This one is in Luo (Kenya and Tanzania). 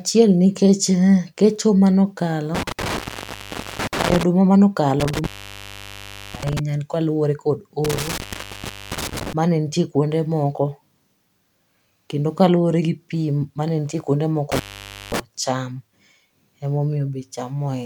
achiel nikech kecho mano kalo, oduma ahinya kaluwore kod mane nitie kuonde moko kendo kaluwore gi pi mane nitie kuonde moko bech cham